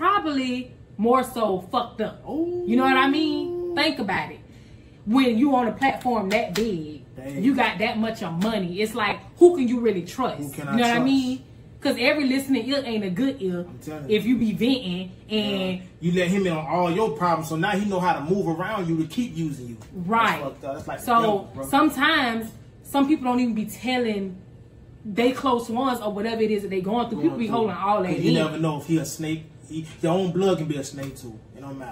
probably more so fucked up. Ooh. You know what I mean? Think about it. When you on a platform that big, Dang. you got that much of money. It's like who can you really trust? you know what I mean? Because every listening ear ain't a good ear. If you be venting and yeah. you let him in on all your problems, so now he know how to move around you to keep using you. Right. That's That's like so devil, sometimes some people don't even be telling they close ones or whatever it is that they going through. Going people be through. holding all that. You in. never know if he a snake. He, your own blood can be a snake too. It don't matter.